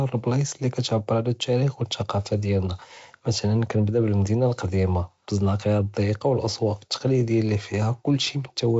ללבאיס לקתהבר עלא תאריכ ו תלקאפה דיאלנא, מתללן קנבדא בלעמדינה לכדימה, בזנאקיה דייקה ו אסואר תקלידיה לי פיה כלשי ביטובאל